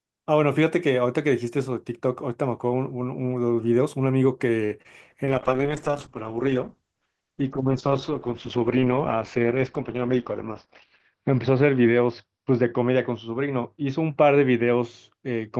Ah, bueno, fíjate que ahorita que dijiste eso de TikTok, ahorita me acuerdo un- un- uno de los videos, un amigo que en la pandemia estaba súper aburrido y comenzó a su- con su sobrino a hacer, es compañero médico además, empezó a hacer videos pues de comedia con su sobrino. Hizo un par de videos eh,